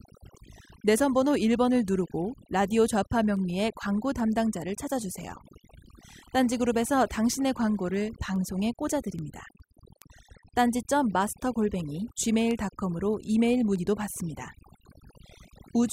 내선번호 1번을 누르고 라디오 좌파 명리의 광고 담당자를 찾아주세요. 딴지그룹에서 당신의 광고를 방송에 꽂아드립니다. 딴지점 마스터 골뱅이 gmail.com으로 이메일 문의도 받습니다.